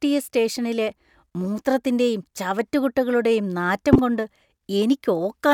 T. S. സ്റ്റേഷനിലെ മൂത്രത്തിൻറെയും ചവറ്റുകുട്ടകളുടെയും നാറ്റം കൊണ്ട് എനിക്ക് ഓക്കാനം